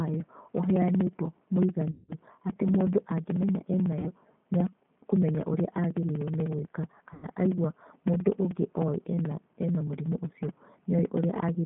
wayo ũheanĩtwo mũiganĩru atĩ mũndũ angĩmenya enayo, nĩakũmenya ũrĩa agĩrĩirwo nĩ gwĩka, kana aigwa mũndũ ũngĩ oĩ ena mũrimũ ũcio nĩoĩ ũrĩa agĩrĩrwo